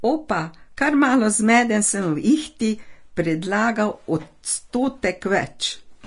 Opa, kar malo zmeden sem v ihti predlagal odstotek več.